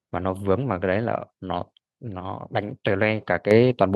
mà nó vướng vào cái đấy là nó nó đánh tè loe cả cái toàn bộ